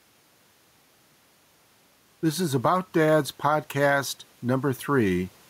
This is About Dads podcast number three